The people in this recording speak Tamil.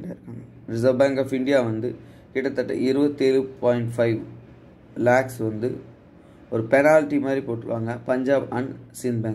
ஆயிருக்காங்க ரிசர்வ் பேங்க் ஆஃப் இந்தியா வந்து கிட்டத்தட்ட இருபத்தேழு பாயிண்ட் ஃபைவ் லேக்ஸ் வந்து ஒரு பெனால்ட்டி மாதிரி போட்டுருவாங்க பஞ்சாப் அண்ட் சிந்த் பேங்க்